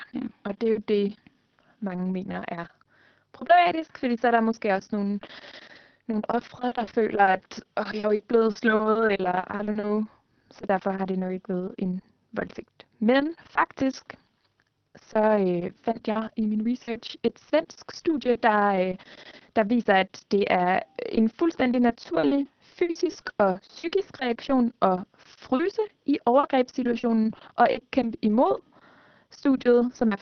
ja. og det er jo det, mange mener er problematisk, fordi så er der måske også nogle, nogle ofre, der føler, at Åh, jeg er jo ikke blevet slået, eller I don't know, så derfor har det nok ikke været en voldtægt. Men faktisk, så øh, fandt jeg i min research et svensk studie, der, øh, der viser, at det er en fuldstændig naturlig fysisk og psykisk reaktion at fryse i overgrebssituationen og ikke kæmpe imod. Studiet, som er fra